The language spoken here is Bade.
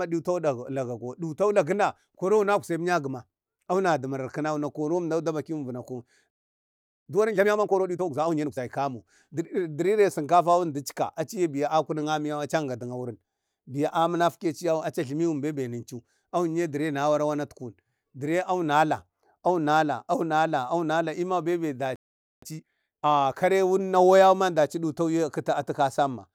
ditau lagau dutau laguna korau wunakzi emyakguma, a wuna du mararkunuwan na koro emda da bakiwin vanakon duworin jlamu yauman kora ta wunekzayai kamo du rere sinkafawun dicka aci yee biya akunuk aminyau biya acangadun awurin biya aminafkeciyau aminafkeci yau aca jlamiwu bebe wununcu awun ye dire wuna warek wanak kuwun dire ayuna lah awu na lah awuna lah eman bebe daci kare wunnawo yauman daci dutauye aketi azam atu kasamma